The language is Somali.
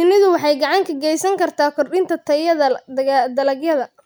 Shinnidu waxay gacan ka geysan kartaa kordhinta tayada dalagyada.